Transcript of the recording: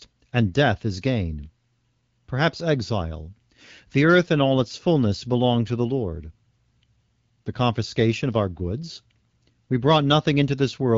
and death is gain. Perhaps exile. The earth and all its fullness belong to the Lord. The confiscation of our goods? We brought nothing into this world,